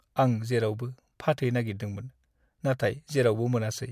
आं जेरावबो फाथै नागिरदोंमोन नाथाय जेरावबो मोनासै।